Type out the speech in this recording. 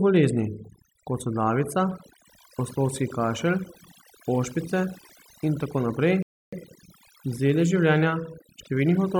bolezni, kot so davica, oslovski kašelj, ošpice in tako naprej, vzele življenja številnih